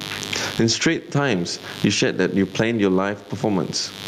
in Strait Times you shared that you planned your life performance